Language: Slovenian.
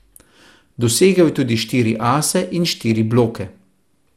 Dosegel je tudi štiri ase in štiri bloke.